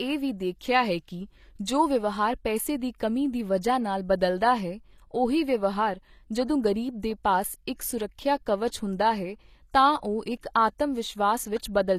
ਇਹ ਵੀ ਦੇਖਿਆ ਹੈ ਕਿ ਜੋ ਵਿਵਹਾਰ ਪੈਸੇ ਦੀ ਕਮੀ ਦੀ ਵਜ੍ਹਾ ਨਾਲ ਬਦਲਦਾ ਹੈ, ਉਹੀ ਵਿਵਹਾਰ ਜਦੋਂ ਗ਼ਰੀਬ ਦੇ ਪਾਸ ਇੱਕ ਸੁਰੱਖਿਆ ਕਵਚ ਹੁੰਦਾ ਹੈ, ਤਾਂ ਉਹ ਇੱਕ ਆਤਮਵਿਸ਼ਵਾਸ ਵਿੱਚ ਬਦਲ